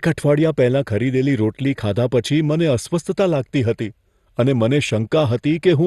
એક અઠવાડિયા પહેલાં ખરીદેલી રોટલી ખાધા પછી મને અસ્વસ્થતા લાગતી હતી અને મને શંકા હતી કે